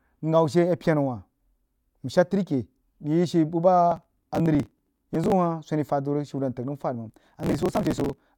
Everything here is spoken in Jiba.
ghau she pyena wah nshad tri keh nyi ashe bubah anəri yanzu hah swani fahd ziu rig shiu rəg nəm fal mang dri soo sanu she a she swoh